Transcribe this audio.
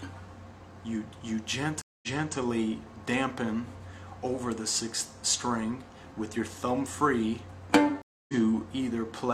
you you gently dampen over the sixth string with your thumb free to either